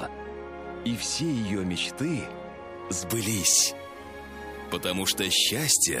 и все ее мечты сбылись. Потому что счастье